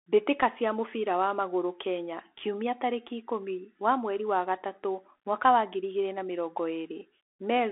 Mbitika cia mũbira wa magũrũ Kenya kiũmia tarĩki ikũmi wa mweri wa gatatũ mwaka wa ngiri igĩrĩ na mĩrongo ĩrĩ: